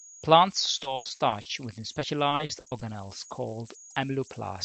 Plants store starch within specialized organelles called amyloplasts.